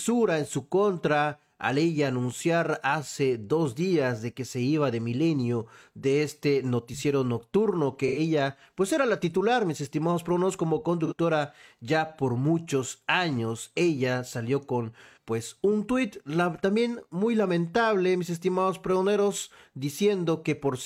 en su contra al ella anunciar hace dos días de que se iba de milenio de este noticiero nocturno que ella pues era la titular, mis estimados pronos, como conductora ya por muchos años. Ella salió con pues un tuit también muy lamentable, mis estimados pregoneros, diciendo que por